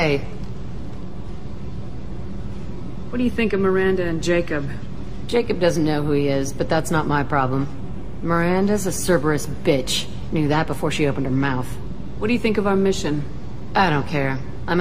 Hey. What do you think of Miranda and Jacob? Jacob doesn't know who he is, but that's not my problem. Miranda's a Cerberus bitch. Knew that before she opened her mouth. What do you think of our mission? I don't care. I'm